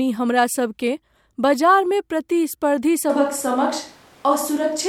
हमरासभकेँ बजारमे प्रतिस्पर्धीसभक समक्ष असुरक्षित